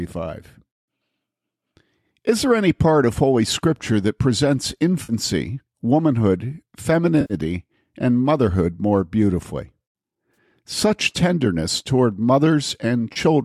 45. Is there any part of Holy Scripture that presents infancy, womanhood, femininity, and motherhood more beautifully? Such tenderness toward mothers and children